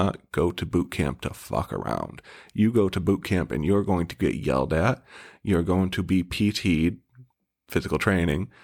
not go to boot camp to fuck around. You go to boot camp and you're going to get yelled at. You're going to be PT'd, physical training,